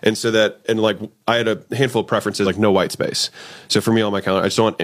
And so that, and like I had a handful of preferences. like, no white space. So for me on my calendar, I just don't want